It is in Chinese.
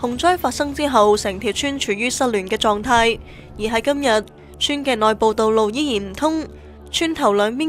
洪灾发生之后，成条村处于失联嘅状态。而喺今日，村嘅内部道路依然唔通，村头两边